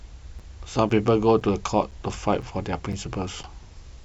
some people go to court to fight for their principles